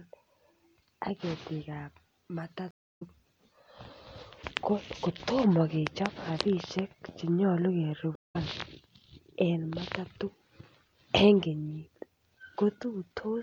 ak ketiik ap matatu ko kotomo kechop rapishek che nyolu kelipan en matatu en kenyiit kotuitos